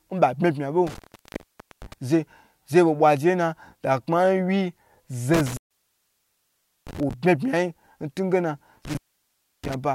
nba bya byta bo, zaye bo bwaje ye n na, a ma n wyiyi zaho bya bya yi ntugena ba,